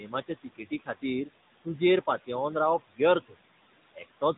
सिनेमाच्या तिकेटीखातीर तुजेर पातयेवन रावप व्यर्थ, एकटोच